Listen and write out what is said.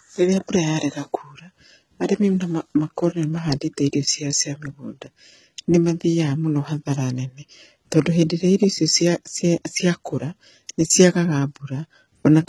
Rĩrĩa mbura yarega kura arĩmi makorwo nĩmahandĩte irio ciao cia mĩgũnda nĩmathiyaga mũno hathara nene, tondũ hĩndĩ ĩrĩa irio icio cia cia ciakũra nĩciagaga mbura ona